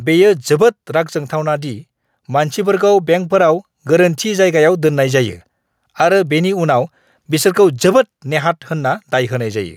बेयो जोबोद राग जोंथावना दि मानसिफोरखौ बेंकफोराव गोरोन्थि जायगायाव दोननाय जायो, आरो बेनि उनाव बिसोरखौ जोबोद नेहाथ होनना दाय होनाय जायो।